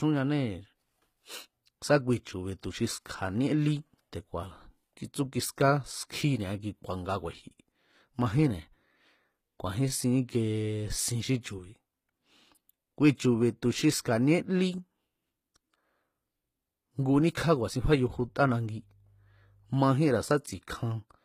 ku̱i̱xunñanée̱ sá kui chu̱bi̱ tu̱ xi ska̱níé lí te̱ku̱a̱ kitsú kiská skjín ni̱a̱ kui ku̱a̱nga ku̱e̱ji̱ majínne̱ ku̱a̱jínsin íke sin xí chu̱bi̱ kui chu̱bi̱ xu xi ska̱níé lí nguníkjá ku̱a̱sin fáyujuta nagi majínra̱ sá tsi̱kja̱n